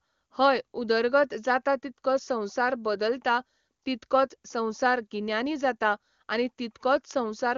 हय उदरगत जाता तितको संवसार बदलता तितकोच संवसार गिन्यानी जाता आनी तितकोच संवसार